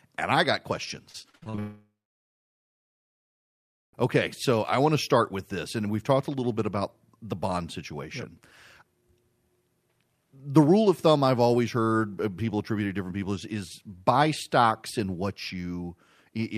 and I got questions. Love I Okay, so I want to start with this, and we've talked a little bit about the bond situation. Yep the rule of thumb I've always heard uh, people attribute to different people is is buy stocks in what you in